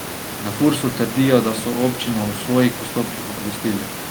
Na Fursu trdijo, da so občino o svojih postopkih obvestili.